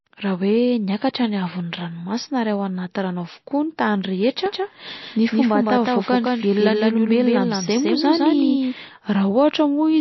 Raha hoe niakatra ny haavon'ny ranomasina ary ao anaty rano avokoa ny tany rehetra, ny fomba hahatafavoaka n- velona ny olombelona amin'izay moa izany, raha ohatra moa